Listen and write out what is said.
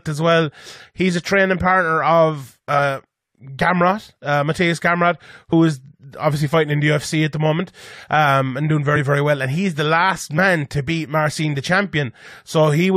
as well. He's a training partner of. Uh, Gamrot, uh, Mateusz Gamrot, who is obviously fighting in the UFC at the moment um, and doing very, very well. And he's the last man to beat Marcin, the champion. So he